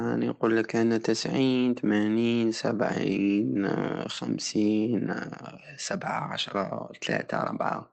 نقلك انا تسعين تمانين سبعين خمسين سبعة عشر تلاتة ربعة